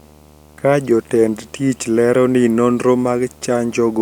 Ka jotend tich lero ni nonro mag chanjo go